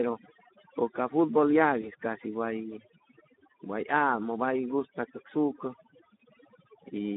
pero pues ca futbol yagui casi way way ammʉ way gustachʉcsucʉ y